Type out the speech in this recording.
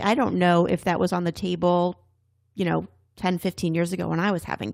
I don't know if that was on the table, you know, 10, 15 years ago when I was having